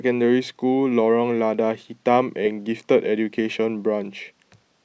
Secondary School Lorong Lada Hitam and Gifted Education Branch